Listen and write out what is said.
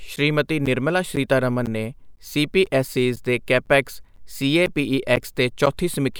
ਸ੍ਰੀਮਤੀ ਨਿਰਮਲਾ ਸੀਤਾਰਮਨ ਨੇ ਸੀਪੀਐਸਈਜ਼ ਦੇ capex CAPEX ਤੇ ਚੌਥੀ ਸਮੀਖਿਆ